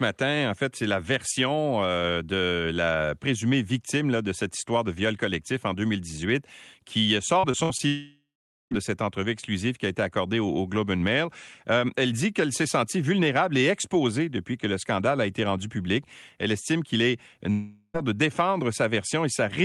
matin. En fait, c'est la version euh, de la présumée victime là, de cette histoire de viol collectif en 2018 qui sort de son silence de cette entrevue exclusive qui a été accordée au, Globe and Mail. Euh, elle dit qu'elle s'est sentie vulnérable et exposée depuis que le scandale a été rendu public. Elle estime qu'il est de défendre sa version et sa